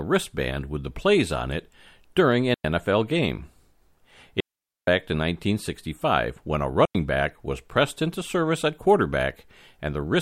wristband with the plays on it during an NFL game. back to 1965 when a running back was pressed into service at quarterback, and the